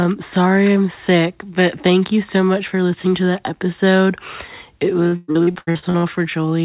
Um, sorry I'm sick, but thank you so much for listening to the episode. It was really personal for Jolie